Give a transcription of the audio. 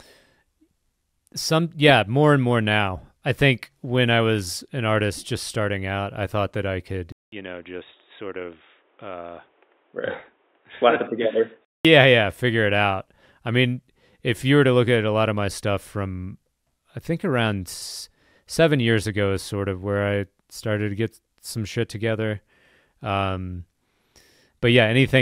Some, yeah, more and more now. I think when I was an artist just starting out, I thought that I could, you know, just sort of uh, slap it together. yeah, yeah, figure it out. I mean, if you were to look at a lot of my stuff from, I think around s- seven years ago is sort of where I started to get some shit together. Um, but yeah, anything